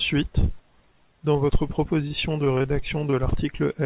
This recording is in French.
Ensuite, dans votre proposition de rédaction de l’article